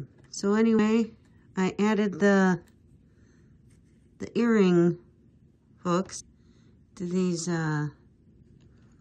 So anyway, I added the, the earring hooks to these uh,